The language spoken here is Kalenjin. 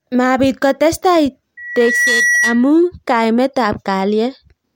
Mabit kotestai tekset amu kaimet ab kalyet.